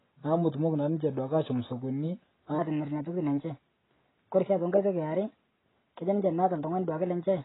naaku motumoki naa duake ninshe ashom sokonini atimir nenia tokitin enshee, kore sii ng'hai toki aare, kejo ninshe meata duake ltungana lenshe